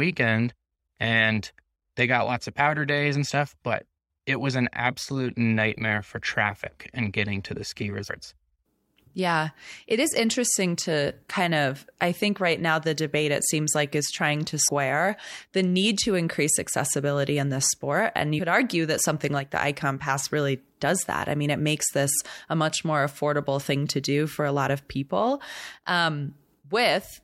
weekend and they got lots of powder days and stuff, but it was an absolute nightmare for traffic and getting to the ski resorts. Yeah. It is interesting to kind of, I think right now the debate, it seems like, is trying to square the need to increase accessibility in this sport. And you could argue that something like the Icon Pass really does that. I mean, it makes this a much more affordable thing to do for a lot of people. Um, with